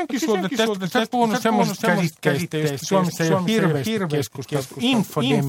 kysynkin sulta tästä, kun sä oot puhunut semmoisista käsitteistä, joista Suomessa ei ole hirveästi keskusteltu,